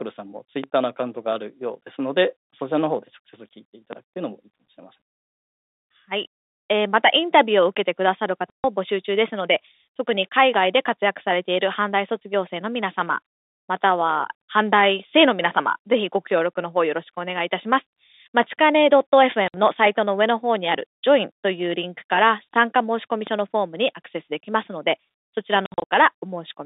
クルさんもツイッターのアカウントがあるようですので、そちらの方で直接聞いていただくというのもいいかもしれません。はい。えー、またインタビューを受けてくださる方も募集中ですので、特に海外で活躍されている阪大卒業生の皆様、または阪大生の皆様、ぜひご協力の方よろしくお願いいたします。まちかね .fm のサイトの上の方にある join というリンクから参加申込書のフォームにアクセスできますので、そちらの方からお申し込